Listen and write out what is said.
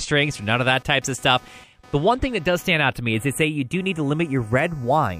drinks or none of that types of stuff. The one thing that does stand out to me is they say you do need to limit your red wine